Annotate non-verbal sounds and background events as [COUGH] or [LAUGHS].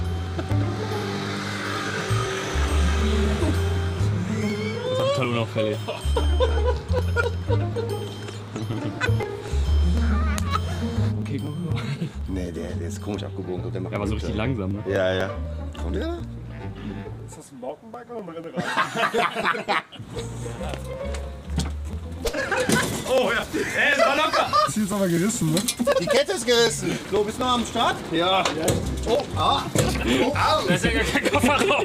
Das ist total unauffällig. okay, go, go. Nee, der, der ist komisch abgebogen. Der, macht der war so richtig langsam, ne? Ja, ja. Kommt der? Ist das ein Mountainbike oder ein Rennrad? [LAUGHS] vorher. Ey, es war locker. Das ist jetzt aber gerissen, ne? Die Kette ist gerissen. So, bist du noch am Start? Ja. Oh, ah. Oh. Au. Ah. Da ist ja gar kein Kofferraum.